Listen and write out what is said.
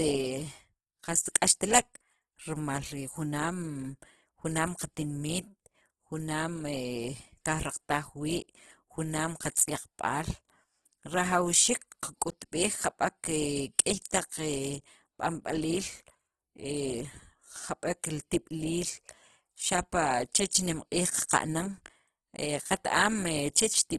he qast k'axtilek, rimal junaam junaam qatinimet, junaam he qajraqataj wii', junaam qatz'yaqb'al, rajawxiik qak'utb'ej jab'ek he k'ey taq he b'anb'aliil he jab'ek li tib'iliil xapa' chech nemq'iij qa'nan he qet- am chech